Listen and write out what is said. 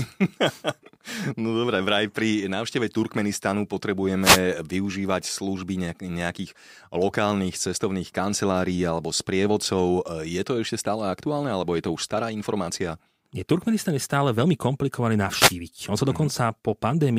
No dobré, vraj pri návšteve Turkmenistanu potrebujeme využívať služby nejakých lokálnych cestovných kancelárií alebo sprievodcov. Je to ešte stále aktuálne, alebo je to už stará informácia? je Turkmenistan je stále veľmi komplikovaný navštíviť. On sa mhm. dokonca po pandémii